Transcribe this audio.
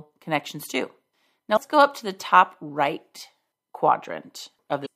connections to. Now let's go up to the top right quadrant of